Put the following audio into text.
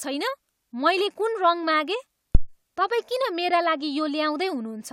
छैन मैले कुन रङ मागेँ? तपाईँ किन मेरा लागि यो ल्याउँदै हुनुहुन्छ?